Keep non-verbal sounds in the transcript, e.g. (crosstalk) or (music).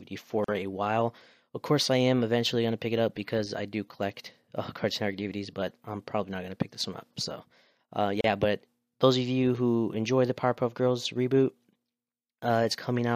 DVD for a while. Of course, I am eventually going to pick it up because I do collect uh, (laughs) Cartoon Network DVDs, but I'm probably not going to pick this one up. So, uh, yeah, but those of you who enjoy the Powerpuff Girls reboot, uh, it's coming